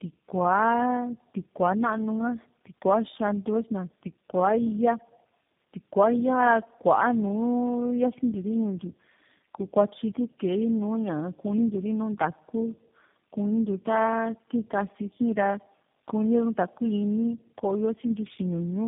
tikúa´a tikua na´nu ha tikúa´a xantu katyina tikúa´a íya tikúa´a íya ka ra kuaa nùù yasintiu ri ñuu ntiu kuu kuatyi ri kee ri nùù ña kunintiu ri nu ntaa´ku kuntiu ri ta kii kasii ki´ra kune ri nùù takui i´ni koo´yo si ntuxi ñuñú